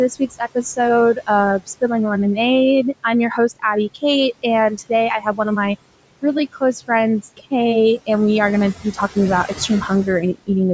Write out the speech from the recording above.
this week's episode of Spilling Lemonade. I'm your host, Abby Kate, and today I have one of my really close friends, Kay, and we are going to be talking about extreme hunger and eating